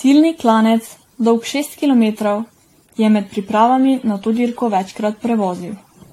Ciljni klanec, dolg šest kilometrov, je med pripravami na to dirko večkrat prevozil.